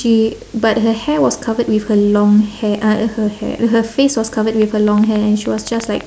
she but her hair was covered with her long hair uh her hair her face was covered with her long hair and she was just like